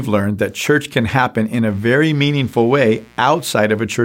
learned that church can happen in a very meaningful way outside of a church